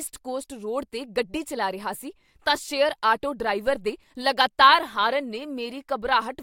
East coast road 'ਤੇ ਗੱਡੀ ਚੱਲਾ ਰਿਹਾ ਸੀ ਤਾਂ ਸ਼ੇਅਰ ਆਟੋ ਡਰਾਈਵਰ ਦੇ ਲਗਾਤਾਰ ਹਾਰਨ ਨੇ ਮੇਰੀ ਘਬਰਾਹਟ